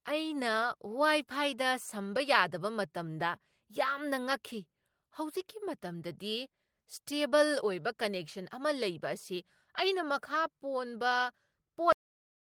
ꯑꯩꯅ ꯋꯥꯏꯐꯥꯏꯗ ꯁꯝꯕ ꯌꯥꯗꯕ ꯃꯇꯝꯗ ꯌꯥꯝꯅ ꯉꯛꯈꯤ꯫ ꯍꯧꯖꯤꯛꯀꯤ ꯃꯇꯝꯗꯗꯤ, ꯁ꯭ꯇꯦꯕꯜ ꯑꯣꯏꯕ ꯀꯟꯅꯦꯛꯁꯟ ꯑꯃ ꯂꯩꯕ ꯑꯁꯤ ꯑꯩꯅ ꯃꯈꯥ ꯄꯣꯟꯕ ꯄꯣꯠ